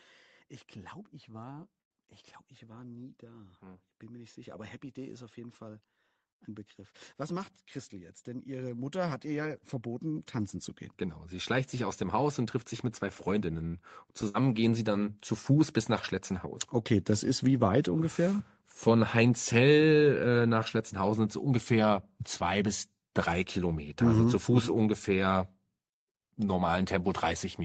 ich glaube, ich war, ich glaube, ich war nie da. Hm. Ich bin mir nicht sicher. Aber Happy Day ist auf jeden Fall ein Begriff. Was macht Christel jetzt? Denn ihre Mutter hat ihr ja verboten, tanzen zu gehen. Genau, sie schleicht sich aus dem Haus und trifft sich mit zwei Freundinnen. Zusammen gehen sie dann zu Fuß bis nach Schletzenhausen. Okay, das ist wie weit ungefähr? Von Heinzell äh, nach Schletzenhausen sind es ungefähr zwei bis drei Kilometer. Also mhm. Also zu Fuß ungefähr normalen Tempo 30